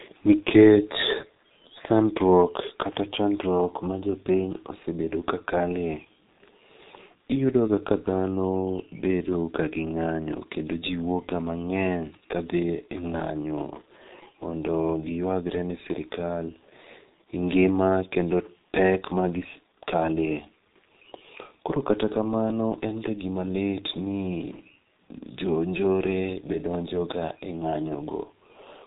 Nikech sandruok kata chandruok majopiny osebedo kakalie, iyudoga ka dhano bedoga gi ng'anyo kendo jii wuokga mang'eny kadhi e ng'anyo mondo giyuagre ne sirikal e ngima kendo pek magisekalie. Koro kata kamano en ga gimalit ni jonjore be donjoga e ng'anyo go